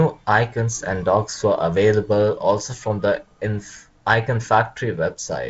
icons and docks were available also from the Iconfactory website.